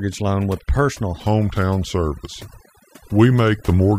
loan with personal hometown service. We make the mortgage